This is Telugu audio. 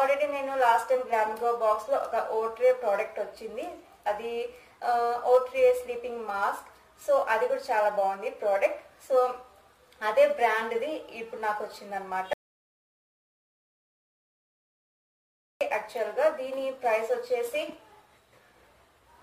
ఆల్రెడీ నేను లాస్ట్ టైం గ్రామ్గో బాక్స్ లో ఒక ఓట్రే ప్రోడక్ట్ వచ్చింది అది ఓట్రే స్లీపింగ్ మాస్క్ సో అది కూడా చాలా బాగుంది ప్రోడక్ట్ సో అదే బ్రాండ్ ఇది ఇప్పుడు నాకు వచ్చింది అనమాట యాక్చువల్గా దీని ప్రైస్ వచ్చేసి